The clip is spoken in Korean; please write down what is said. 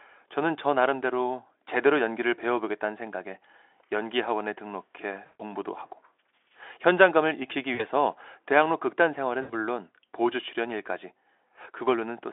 저는 저 나름대로 제대로 연기를 배워보겠다는 생각에 연기 학원에 등록해 공부도 하고, 현장감을 익히기 위해서 대학로 극단 생활은 물론 보조 출연 일까지, 그걸로는 또